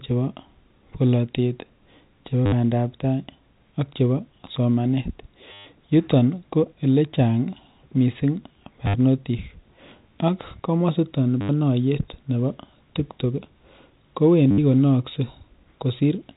chebo bolotet chebo bandap tai ak chebo somanet yuton ko ole chang mising barnotik ak komositon naiyeet nebo tik tok kowendi ko naaksei kosir